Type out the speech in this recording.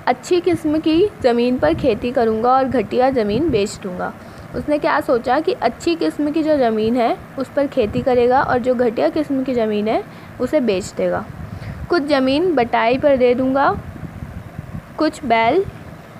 अच्छी किस्म की ज़मीन पर खेती करूँगा और घटिया ज़मीन बेच दूँगा उसने क्या सोचा कि अच्छी किस्म की जो ज़मीन है उस पर खेती करेगा और जो घटिया किस्म की ज़मीन है उसे बेच देगा कुछ ज़मीन बटाई पर दे दूँगा कुछ बैल